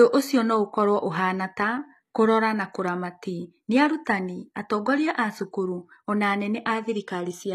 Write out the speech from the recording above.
ũcio no ũkorũo ũhaana ta "kũrora na kũramati" nĩ arutani, atongoria a cukuru, o na anene a thirikari cia